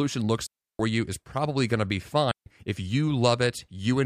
solution looks for you is probably going to be fine if you love it, you